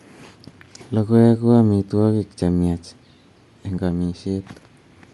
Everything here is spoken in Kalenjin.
Logoek ko amitwogik che miach ang amisiet